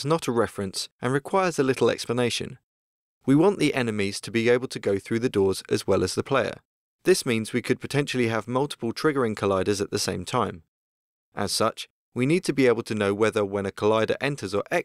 not a reference and requires a little explanation, we want the enemies to be able to go through the doors as well as the player. This means we could potentially have multiple triggering colliders at the same time. As such, we need to be able to know whether when a collider enters or